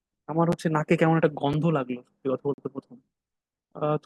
আমার হচ্ছে নাকে কেমন একটা গন্ধ লাগলো সত্যি কথা বলতে প্রথম আহ,